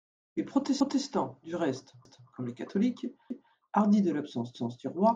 Les protestants, du reste, comme les catholiques, hardis de l'absence du roi,